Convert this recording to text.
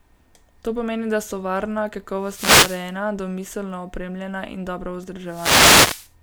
To pomeni, da so varna, kakovostno narejena, domiselno opremljena in dobro vzdrževana.